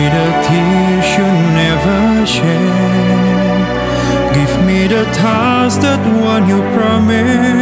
the tears you never shed. Is that one you promised